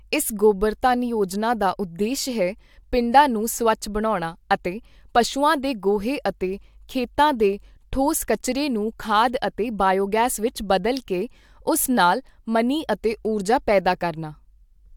ਇਸ ਗੋਬਰ ਧੰਨ ਯੋਜਨਾ ਦਾ ਉਦੇਸ਼ ਹੈ, ਪਿੰਡਾਂ ਨੂੰ ਸਵੱਛ ਬਣਾਉਣਾ ਅਤੇ ਪਸ਼ੂਆਂ ਦੇ ਗੋਹੇ ਅਤੇ ਖੇਤਾਂ ਦੇ ਠੋਸ ਕਚਰੇ ਨੂੰ ਖਾਦ ਅਤੇ ਬਾਈਓ ਗੈਸ ਵਿੱਚ ਬਦਲ ਕੇ, ਉਸ ਨਾਲ ਮਨੀ ਅਤੇ ਊਰਜਾ ਪੈਦਾ ਕਰਨਾ।